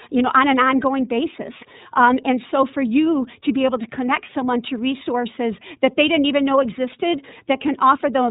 you know, on an ongoing basis. Um, and so for you to be able to connect someone to resources that they didn't even know existed that can offer them,